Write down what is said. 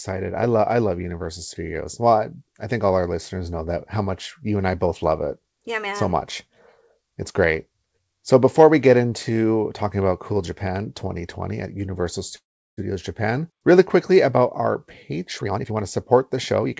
excited. I love I love Universal Studios. Well, I, I, think all our listeners know that how much you and I both love it. Yeah, man. So much. It's great. So before we get into talking about Cool Japan 2020 at Universal Studios Japan, really quickly about our Patreon. If you want to support the show, you